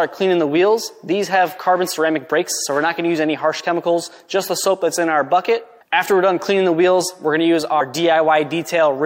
cleaning the wheels. These have carbon ceramic brakes, so we're not gonna use any harsh chemicals, just the soap that's in our bucket. After we're done cleaning the wheels, we're gonna use our DIY detail